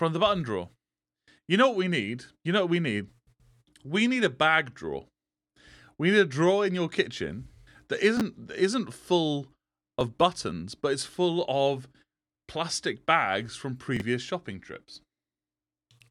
from the button drawer. You know what we need? You know what we need? We need a bag drawer. We need a drawer in your kitchen that isn't that isn't full of buttons, but it's full of plastic bags from previous shopping trips.